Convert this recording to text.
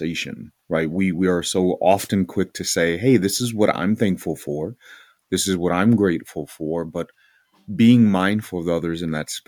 conversation, right? We we are so often quick to say, "Hey, this is what I'm thankful for. This is what I'm grateful for." But being mindful of others in that